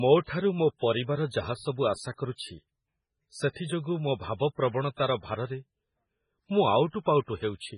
ମୋ ଠାରୁ ମୋ ପରିବାର ଯାହାସବୁ ଆଶା କରୁଛି, ସେଥି ଯୋଗୁଁ ମୋ ଭାବପ୍ରବଣତାର ଭାରରେ ମୁଁ ଆଉଟୁ ପାଉଟୁ ହେଉଛି।